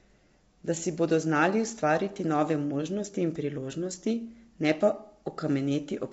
Da si bodo znali ustvariti nove možnosti in priložnosti, ne pa okameneti ob